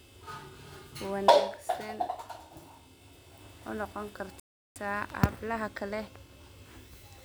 wanagsan unoqoni kartah hablaha